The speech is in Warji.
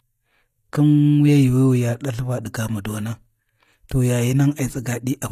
khin wuya yuuwi wi ya dalthi, va ɗi gamudona to yayina ai tsiga ɗi’i a